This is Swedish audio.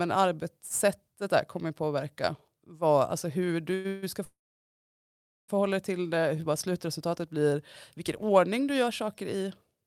arbetssättet där kommer påverka vad, alltså hur du ska förhålla dig till det, hur slutresultatet blir, vilken ordning du gör saker i